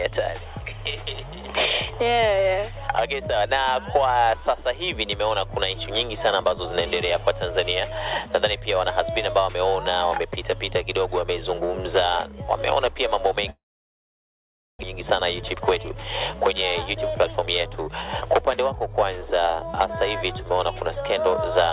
hatari yeah, yeah. Okay, sawa. Na kwa sasa hivi nimeona kuna ishu nyingi sana ambazo zinaendelea kwa Tanzania. Nadhani pia wanahasbini ambao wameona, wamepita pita kidogo, wamezungumza, wameona pia mambo mengi, nyingi sana YouTube kwetu, kwenye YouTube platform yetu. Kwa upande wako kwanza, ah, sasa hivi tumeona kuna skendo za